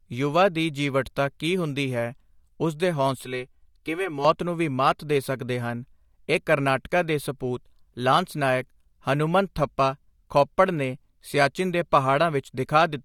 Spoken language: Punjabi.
ਯੁਵਾ ਦੀ ਜੀਵਟਤਾ ਕੀ ਹੁੰਦੀ ਹੈ, ਉਸ ਦੇ ਹੌਸਲੇ ਕਿਵੇਂ ਮੌਤ ਨੂੰ ਵੀ ਮਾਤ ਦੇ ਸਕਦੇ ਹਨ, ਇਹ ਕਰਨਾਟਕਾ ਦੇ ਸਪੂਤ ਲਾਂਸ ਨਾਇਕ ਹਨੁਮਨ ਥੱਪਾ ਖੋੱਪੜ ਨੇ ਸਿਆਚਿਨ ਦੇ ਪਹਾੜਾਂ ਵਿੱਚ ਦਿਖਾ ਦਿੱਤਾ